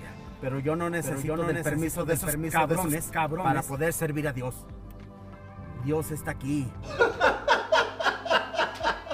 Pero yo no necesito del permiso de esos cabrones para poder servir a Dios. Dios está aquí.